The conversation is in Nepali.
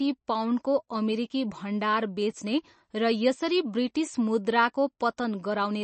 पाउन्डको अमेरिकी भण्डार बेच्ने र यसरी ब्रिटिस मुद्राको पतन गराउने